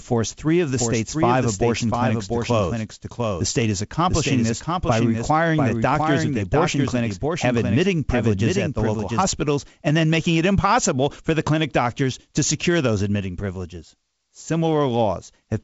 force three of the state's five abortion clinics to close. The state is accomplishing this by requiring that doctors at the abortion clinics have admitting privileges at the local hospitals and then making it impossible for the clinic doctors to secure those admitting privileges. Similar laws have